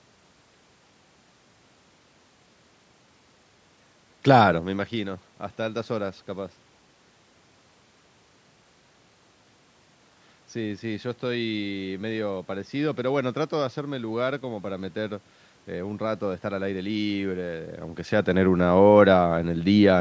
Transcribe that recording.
Claro, me imagino, hasta altas horas, capaz. Sí, sí, yo estoy medio parecido, pero bueno, trato de hacerme lugar como para meter eh, un rato de estar al aire libre, aunque sea tener una hora en el día,